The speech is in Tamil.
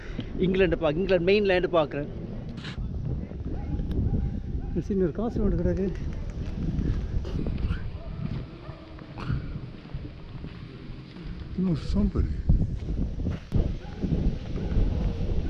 இங்கிலாண்டு பார்க்க இங்கிலாந்து மெயின் லேண்டு பார்க்குறேன் சின்ன காசு ஒன்று இன்னொரு சாம்பரி